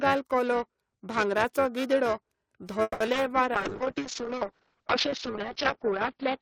कोलो, भांगराचो गीदडो, धोले वा रानवटी सुणो अशे सुण्याच्या कुळांतले